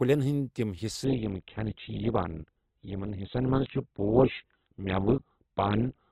کُلؠن ہٕنٛدۍ تم حِصہٕ یِم کھؠنہٕ چھِ یِوان۔ یِمن حِصن منٛز چھِ پۄش، مؠوٕ، پَن،